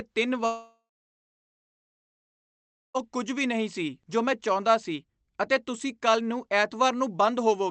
ਤਿੰਨ ਵਾਰ ਉਹ ਕੁੱਝ ਵੀ ਨਹੀਂ ਸੀ ਜੋ ਮੈਂ ਚਾਹੁੰਦਾ ਸੀ ਅਤੇ ਤੁਸੀਂ ਕੱਲ੍ਹ ਨੂੰ ਐਤਵਾਰ ਨੂੰ ਬੰਦ ਹੋਵੋਗੇ।